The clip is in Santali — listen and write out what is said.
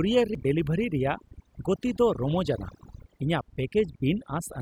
ᱠᱩᱨᱤᱭᱟᱨ ᱨᱮᱭᱟᱜ ᱰᱮᱞᱤᱵᱷᱟᱨᱤ ᱨᱮᱭᱟᱜ ᱜᱚᱛᱤ ᱫᱚ ᱨᱚᱢᱚᱡᱟᱱᱟᱜ ᱾ ᱤᱧᱟᱹᱜ ᱯᱮᱠᱮᱡᱽ ᱵᱤᱱ ᱟᱸᱥ